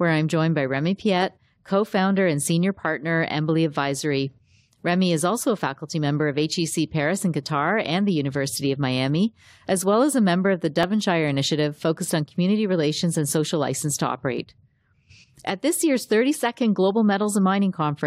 where I'm joined by Remi Piet, co founder and senior partner, Embellie Advisory. Remi is also a faculty member of HEC Paris in Qatar and the University of Miami, as well as a member of the Devonshire Initiative focused on community relations and social license to operate. At this year's 32nd Global Metals and Mining Conference,